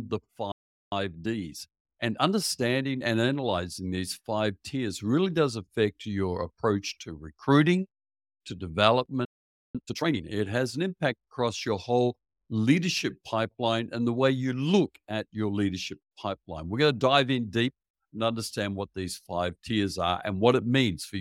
the five D's. And understanding and analyzing these five tiers really does affect your approach to recruiting, to development, to training. It has an impact across your whole leadership pipeline and the way you look at your leadership pipeline. We're going to dive in deep and understand what these five tiers are and what it means for